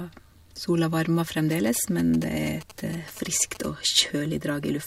Sola varmer fremdeles, men det er et friskt og kjølig drag i lufta.